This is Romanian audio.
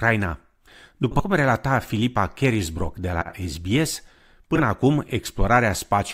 Ucraina. După cum relata Filipa Kerisbrock de la SBS, până acum explorarea spațiului